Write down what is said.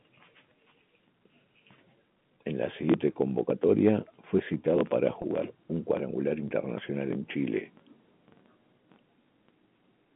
En la siguiente convocatoria, fue citado para jugar un cuadrangular internacional en Chile.